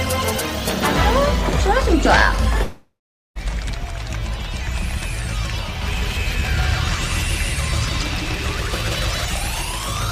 拽什么拽？